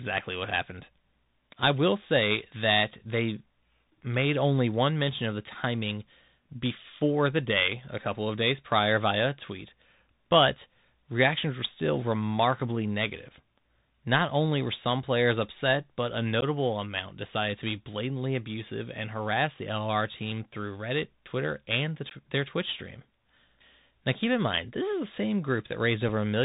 exactly what happened. I will say that they made only one mention of the timing before the day, a couple of days prior via a tweet, but reactions were still remarkably negative. Not only were some players upset, but a notable amount decided to be blatantly abusive and harass the LR team through Reddit, Twitter, and the, their Twitch stream. Now, keep in mind, this is the same group that raised over a